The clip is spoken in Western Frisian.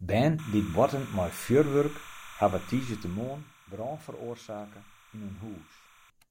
Bern dy't boarten mei fjurwurk hawwe tiisdeitemoarn brân feroarsake yn in hûs.